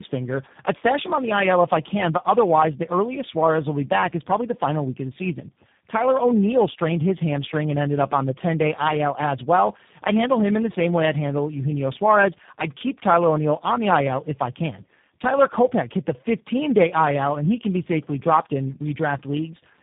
finger. I'd stash him on the IL if I can, but otherwise, the earliest Suarez will be back is probably the final week of the season. Tyler O'Neill strained his hamstring and ended up on the 10 day IL as well. I'd handle him in the same way I'd handle Eugenio Suarez. I'd keep Tyler O'Neill on the IL if I can. Tyler Kopech hit the 15 day IL and he can be safely dropped in redraft leagues.